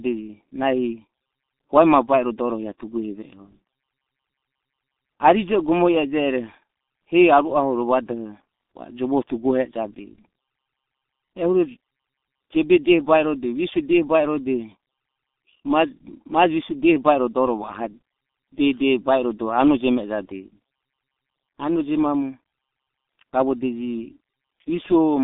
uvodeje hue mae ba i rodoho tugoheve e jamu aroijo o gomo ie ero hesi aru ahe rovadoho jovoho tugohe e jadeje ehuro jebe diehi ba irode visue dehi ba i rode majo visue dehi ba irode oroho va o anojemadeje. Anojemamu gavodeje visuho